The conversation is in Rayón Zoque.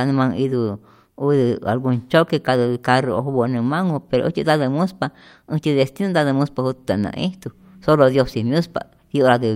nä manh iti idä algun choque, katä karru'oj juwä nä manhu, pero äjtyä ntatä muspa, äjtyä destino ntatä muspa jutztä nä ijtu, solo diosij myuspa ti'oratä